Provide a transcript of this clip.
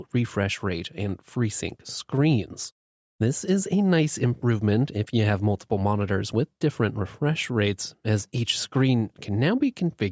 refresh rate and FreeSync screens. This is a nice improvement if you have multiple monitors with different refresh rates, as each screen can now be configured